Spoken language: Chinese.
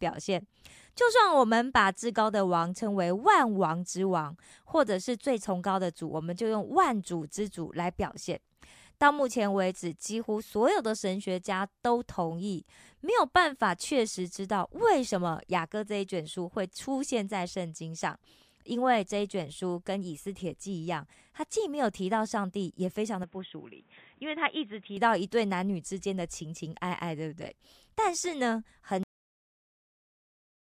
表现。就算我们把至高的王称为万王之王，或者是最崇高的主，我们就用万主之主来表现。到目前为止，几乎所有的神学家都同意，没有办法确实知道为什么雅各这一卷书会出现在圣经上。因为这一卷书跟《以斯帖记》一样，它既没有提到上帝，也非常的不属灵，因为它一直提到一对男女之间的情情爱爱，对不对？但是呢，很